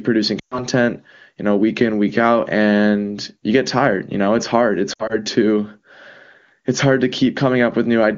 producing content, you know, week in, week out, and you get tired. You know, it's hard. It's hard to it's hard to keep coming up with new